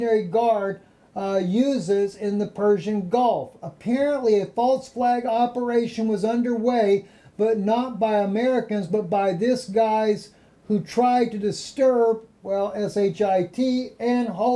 Guard uh, uses in the Persian Gulf. Apparently, a false flag operation was underway but not by Americans, but by this guys who tried to disturb, well, SHIT, and hoped